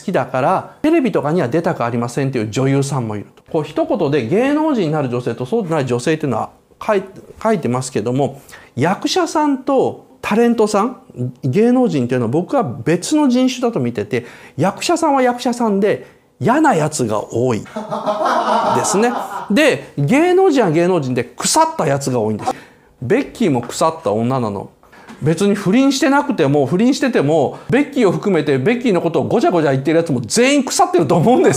きだからテレビとかには出たくありませんっていう女優さんもいると。こう一言で芸能人になる女性とそうでない女性っていうのは書いてますけども役者さんとタレントさん芸能人っていうのは僕は別の人種だと見てて役者さんは役者さんで嫌なやつが多いですね。で芸能人は芸能人で腐ったやつが多いんですベッキーも腐った女なの別に不倫してなくても不倫しててもベッキーを含めてベッキーのことをごちゃごちゃ言ってるやつも全員腐ってると思うんで